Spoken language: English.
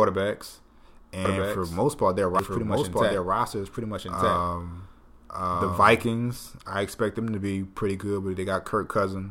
quarterbacks, and for most part, their roster is pretty much intact. Um, the Vikings, I expect them to be pretty good, but they got Kirk Cousins,